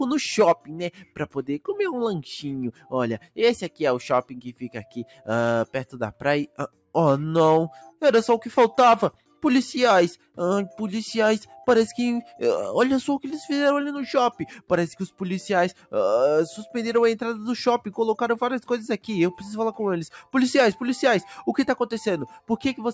no shopping, né? Pra poder comer um lanchinho. Olha, esse aqui é o shopping que fica aqui, uh, perto da praia. Uh, oh, não. Era só o que faltava policiais. policiais, parece que... Eh, olha só o que eles fizeram ali no shopping. Parece que os policiais ah, suspenderam a entrada do shopping, colocaram várias coisas aqui. Eu preciso falar com eles. Policiais, policiais, o que tá acontecendo? Por que, que